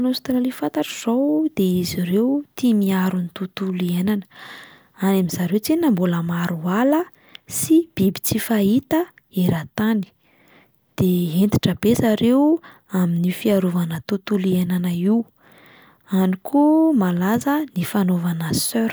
any Aostralia fantatro izao de izy ireo tia miaro ny tontolo iainana, any amin'zareo tsinona mbola maro ala sy biby tsy fahita eran-tany de hentitra be zareo amin'io fiarovana tontolo iainana io, any koa malaza ny fanaovana surf.